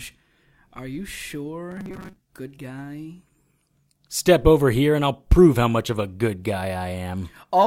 Are you sure you're a good guy? Step over here and I'll prove how much of a good guy I am.